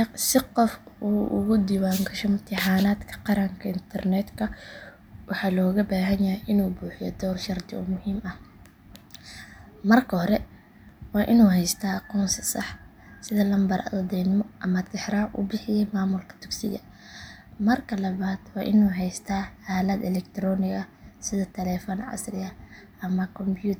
qof uu ugu diiwaangasho imtixaanaadka qaran internetka waxaa looga baahan yahay inuu buuxiyo dhowr shardi oo muhiim ah. Marka hore waa inuu haystaa aqoonsi sax ah sida lambar ardaynimo ama tixraac uu bixiyay maamulka dugsiga. Marka labaad waa inuu haystaa aalad elektaroonig ah sida taleefan casri ah ama kombuyuutar